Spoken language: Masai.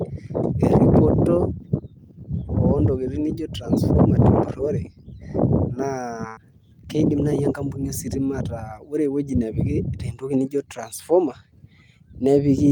erripoto ontokiting nijo transformer tempurrore, naa kidim nai enkampuni ositima ataa ore ewueji nepiki entoki nijo transformer, nepiki